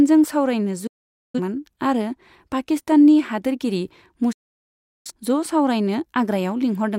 सावरायनो जुरिजेनदोंमोन आरो पाकिस्ताननि हादोरगिरि ज' सावरायनो आग्रायाव लिंहरदोंमोन।